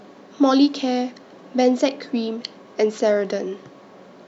Molicare Benzac Cream and Ceradan